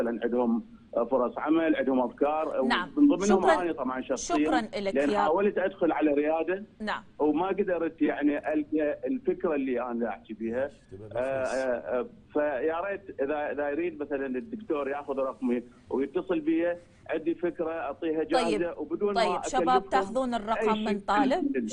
مثلا عندهم فرص عمل عندهم افكار نعم من ضمنهم انا طبعا شخصيا شكرا لك لان يا حاولت ادخل على رياده نعم وما قدرت يعني القى الفكره اللي انا احكي بها آه، آه، فيا ريت اذا اذا يريد مثلا الدكتور ياخذ رقمي ويتصل بي عندي فكره اعطيها طيب. جاهزه طيب. وبدون طيب ما شباب تاخذون الرقم من طالب